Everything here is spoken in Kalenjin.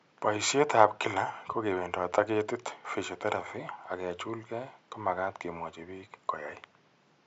Boisietap kila, ke wendot ak ketiit, physiotherapy ak kechulke ko makat kemwachi biik ko yaay.